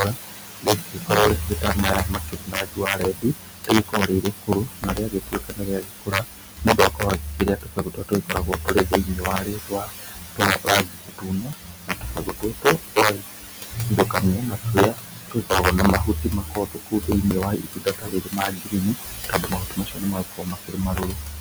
rĩgĩkoragwo ta maya makĩrĩ rangi wa rendi rĩgĩkoragwo rĩ rĩkũrũ narĩa gĩtuĩka nĩ rĩagĩkũra mũndũ agakorwo akĩrĩa tũmbegũ tũrĩa tũgĩkoragwo tũrĩ thĩinĩ wa rĩo twa rangi mũtune na tũmbegu tutu ũgatigithokania na tũrĩa tũgĩkoragwo na mahuti makoragwo kũu thĩinĩ wa itunda ta rĩrĩ ma ngirini tondũ mahuti macio nĩ magĩkoragwo makĩrĩ marũrũ.